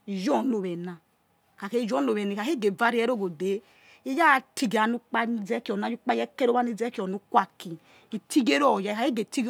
iyonowena ikheyonowena ikhakhegevare eroghode̱ iyatige̱ yo ayio owa̱ nizakheoni uquaki itigheroya